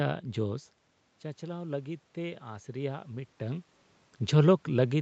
ᱨᱮᱭᱟᱜ ᱡᱚᱥ ᱪᱟᱪᱟᱞᱟᱣ ᱞᱟᱹᱜᱤᱫᱛᱮ ᱟᱸᱥ ᱨᱮᱭᱟᱜ ᱢᱤᱫᱴᱟᱝ ᱡᱷᱟᱞᱟᱠ